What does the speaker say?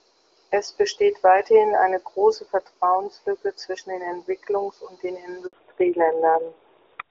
Es besteht weiterhin eine große Vertrauenslücke zwischen den Entwicklungs- und den Industrieländern.